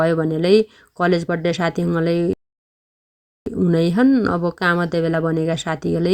भयो भनेलै कलेज पड्डे साती संङ लै हुनैछन् । अब काम अद्दे बेला बनेगा सातीसँङ लै